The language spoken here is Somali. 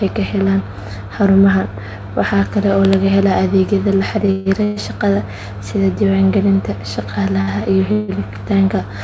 ka helaan xarumahan. Waxaa kale oo laga helaa adeegyada la xiriira shaqada sida diiwaangelinta shaqaalaha iyo helitaanka